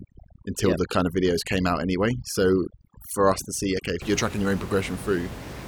until the kind of videos came out anyway. So for us to see, okay, if you're tracking your own progression through,